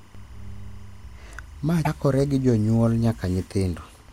Ma chakore gi jonyuol nyaka nyithindo.